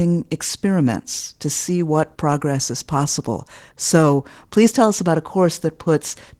experiments to see what progress is possible. So please tell us about a course that puts